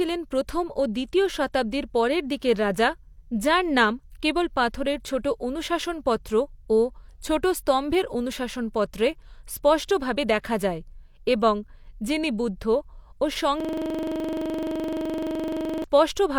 ছিলেন প্রথম ও দ্বিতীয় শতাব্দীর পরের দিকের রাজা, যাঁর নাম কেবল পাথরের ছোট অনুশাসনপত্র ও ছোট স্তম্ভের অনুশাসনপত্রে স্পষ্টভাবে দেখা যায় এবং যিনি বুদ্ধ ও সংঘের স্পষ্টভাবে